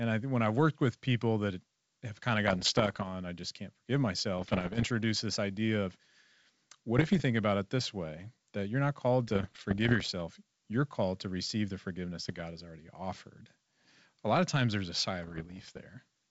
I when I've worked with people that have kind of gotten stuck on I just can't forgive myself and I've introduced this idea of what if you think about it this way that you're not called to forgive yourself, you're called to receive the forgiveness that God has already offered. A lot of times there's a sigh of relief there